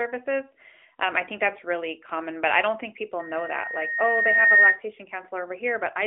services. Um, I think that's really common, but I don't think people know that. Like, oh, they have a lactation counselor over here, but I